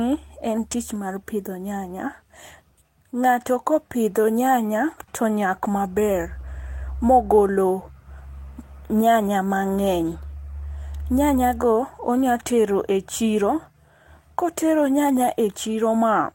en tich mar pidho nyanya. Ng'ato kopidho nyanya to nyak maber mogolo nyanya mang'eny. Nyanya go onya tero e chiro. Kotero nyanya e chiro ma